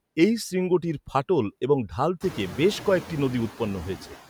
এই শৃঙ্গটির ফাটল এবং ঢাল থেকে বেশ কয়েকটি নদী উৎপন্ন হয়েছে।